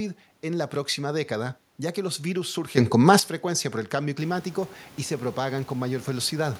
en la próxima década, ya que los virus surgen con más frecuencia por el cambio climático y se propagan con mayor velocidad.